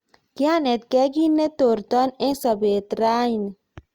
kianetgei kit netorton eng sobet rauni